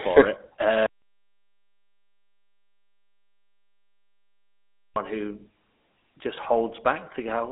for it um, who just holds back to go,